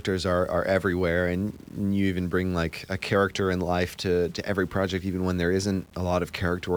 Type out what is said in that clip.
are, are everywhere, and you even bring like a character in life to, to every project, even when there isn't a lot of character